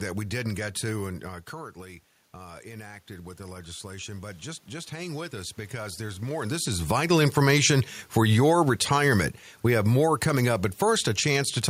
that we didn't get to and uh, currently uh, enacted with the legislation. But just, just hang with us because there's more. And this is vital information for your retirement. We have more coming up. But first, a chance to